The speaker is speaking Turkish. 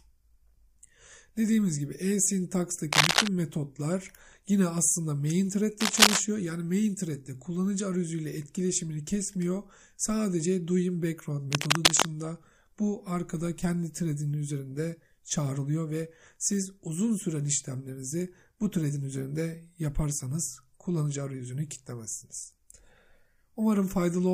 Dediğimiz gibi e Taxtaki bütün metotlar yine aslında main thread'de çalışıyor. Yani main thread'de kullanıcı arayüzüyle etkileşimini kesmiyor. Sadece doing background metodu dışında bu arkada kendi thread'in üzerinde çağrılıyor ve siz uzun süren işlemlerinizi bu thread'in üzerinde yaparsanız kullanıcı arayüzünü kitlemezsiniz. Umarım faydalı